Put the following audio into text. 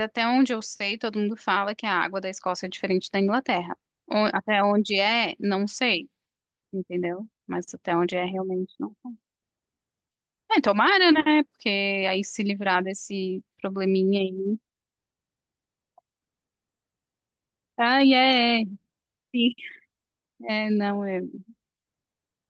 até onde eu sei, todo mundo fala que a água da Escócia é diferente da Inglaterra. O- Até onde é, não sei, entendeu? Mas até onde é, realmente não. É, tomara, né? Porque aí se livrar desse probleminha aí. Ah, é, é, sim. É, não, é,